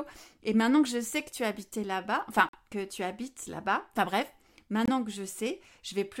Et maintenant que je sais que tu habitais là-bas, enfin, que tu habites là-bas, enfin bref, maintenant que je sais, je vais plus